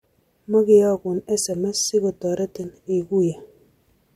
Makeokun SMS si kotoretin iguiye